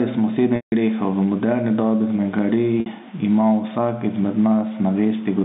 smo sedem grehov, v moderni dobi zmenkarij ima vsak izmed nas na vesti